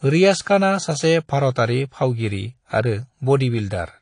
रियाज खानआ सासे भारतारि फावगिरि आरो ब'डी बिल्डार।